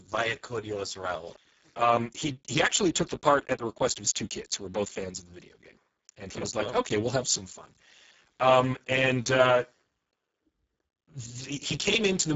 "Via Codios Raul." Um, he he actually took the part at the request of his two kids, who were both fans of the video game, and he oh, was like, "Okay, we'll have some fun." Um, and uh, the, he came into the